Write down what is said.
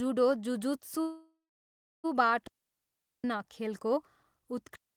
judo जुजुत्सूबाट खेलको उत्कृष्ट